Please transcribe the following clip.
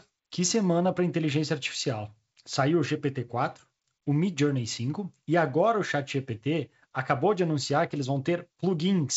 que semana para inteligência artificial. Saiu o GPT-4, o Midjourney Journey 5 e agora o ChatGPT acabou de anunciar que eles vão ter plugins